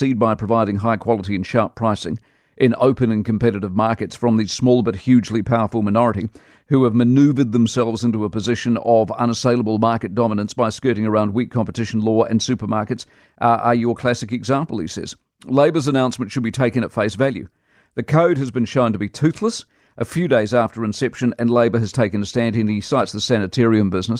by providing high quality and sharp pricing in open and competitive markets from the small but hugely powerful minority who have maneuvered themselves into a position of unassailable market dominance by skirting around weak competition law and supermarkets are, uh, are your classic example, he says. Labour's announcement should be taken at face value. The code has been shown to be toothless a few days after inception, and Labour has taken a stand and he cites the sanitarium business,